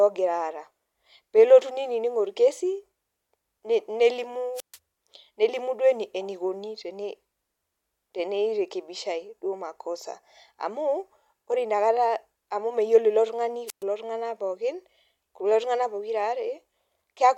loogira aara, pee elotu neinining' orkesi nelimu eneikoni teneirekebishae duo makosa, amu ore inakata meyiolo ilo tung'ani kulo tung'anak pookin, kulo tung'anak pokira aare keeku